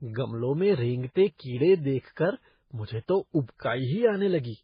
गमलों में रेंगते कीड़े देखकर मुझे तो उबकाई ही आने लगी।